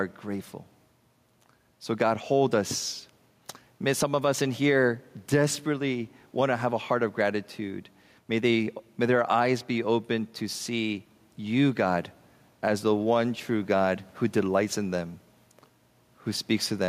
are grateful. So, God, hold us. May some of us in here desperately want to have a heart of gratitude. May, they, may their eyes be open to see you, God, as the one true God who delights in them who speaks to